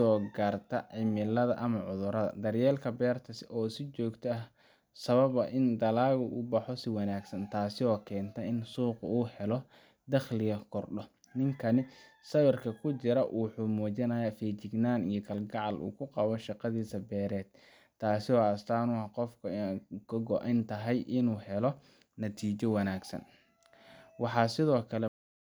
gaarta cimilada ama cudurrada. Daryeelka beerta oo joogto ah wuxuu sababaa in dalaggu u baxo si wanaagsan, taasoo keenta in uu suuq u helo, dakhligana kordho. Ninkan sawirka ku jira wuxuu muujinayaa feejignaan iyo kalgacal uu u qabo shaqadiisa beereed, taasoo astaan u ah qof ka go’an inuu helo natiijo wanaagsan. Waxaa sidoo kale